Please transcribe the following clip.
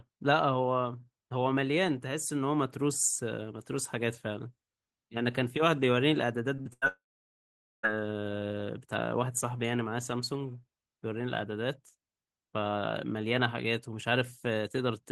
لا هو هو مليان تحس ان هو متروس آه، متروس حاجات فعلا يعني كان في واحد بيوريني الاعدادات بتاعته آه، بتاع واحد صاحبي يعني معاه سامسونج بيوريني الاعدادات فمليانة حاجات ومش عارف آه، تقدر